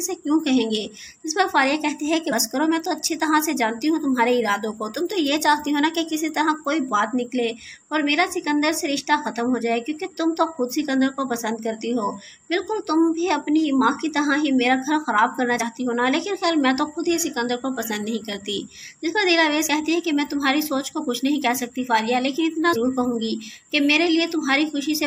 से क्यों कहेंगे इस पर फारिया कहती है कि बस करो मैं तो अच्छी तरह से जानती हूँ तुम्हारे इरादों को तुम तो ये चाहती हो ना कि किसी तरह कोई बात निकले और मेरा सिकंदर से रिश्ता ख़त्म हो जाए क्योंकि तुम तो खुद सिकंदर को पसंद करती हो बिल्कुल तुम भी अपनी माँ की तरह ही मेरा घर ख़राब करना चाहती हो ना लेकिन खैर मैं तो खुद ही सिकंदर को पसंद नहीं करती जिस पर दिलावेज कहती है कि मैं तुम्हारी सोच कुछ नहीं कह सकती फारिया लेकिन इतना ज़रूर कहूँगी कि मेरे लिए तुम्हारी खुशी से